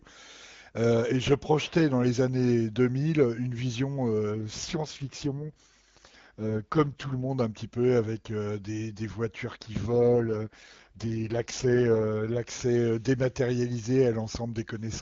euh, et je projetais dans les années 2000 une vision euh, science-fiction euh, comme tout le monde un petit peu, avec euh, des, des, voitures qui volent, euh, des, l'accès, euh, l'accès euh, dématérialisé à l'ensemble des connaissances